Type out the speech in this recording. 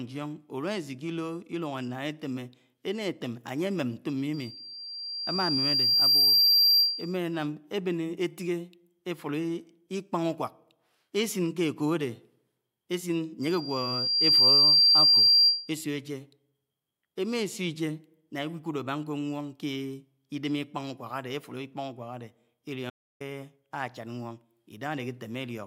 ñchōn, úleśi llō llúng ánnáng etémé, énna étém añye eḿem ntom, amamem ade abohọ eben efud ikpan-uǩwák eśin ké éko áde ánye ákegẅe eśin efud ñde ésio éche émmá ésio íche nno elikúde abbá nǩo nwonké idém ékpan úkẃak adé élionǫ ké áchád nwon. idahede ke atore eliok,